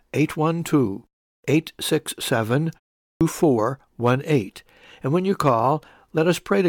812 867 2418. And when you call, let us pray